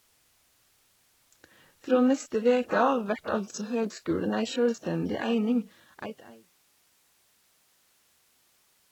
Frå neste veke av vert altså høgskulen ei sjølvstendig eining, eit eige aksjeselskap med eige styre.